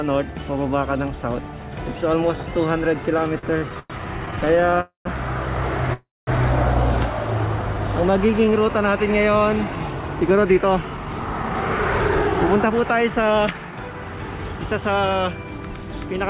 north, pababa ka ng south. It's almost 200 kilometers. Kaya, ang magiging ruta natin ngayon, siguro dito. Pupunta po tayo sa isa sa